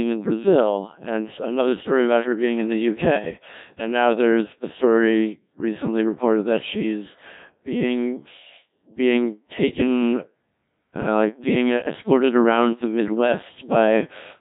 in Brazil and another story about her being in the UK. And now there's a story recently reported that she's being being taken uh, like being uh, escorted around the Midwest by